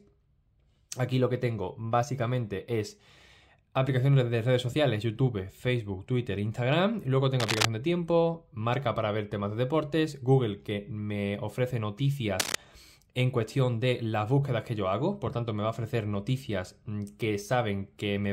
Aquí lo que tengo básicamente es aplicaciones de redes sociales, YouTube, Facebook, Twitter, Instagram. Luego tengo aplicación de tiempo, marca para ver temas de deportes, Google que me ofrece noticias en cuestión de las búsquedas que yo hago, por tanto me va a ofrecer noticias mm, que saben que me